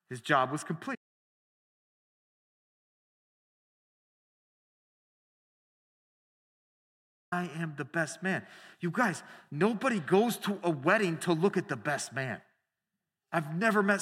His job was complete. I am the best man. You guys, nobody goes to a wedding to look at the best man. I've never met